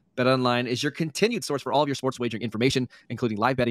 BetOnline is your continued source for all of your sports wagering information, including live betting,